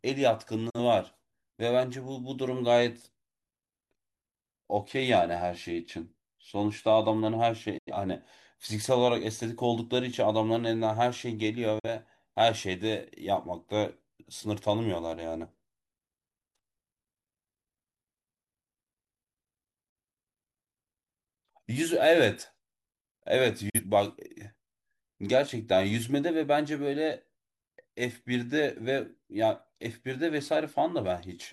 el yatkınlığı var. Ve bence bu bu durum gayet okey yani her şey için. Sonuçta adamların her şey hani fiziksel olarak estetik oldukları için adamların elinden her şey geliyor ve her şeyde yapmakta sınır tanımıyorlar yani. Yüz evet. Evet yüz, bak gerçekten yüzmede ve bence böyle F1'de ve ya F1'de vesaire falan da ben hiç